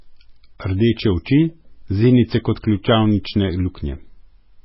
Rdeče oči, zenice kot ključavnične luknje.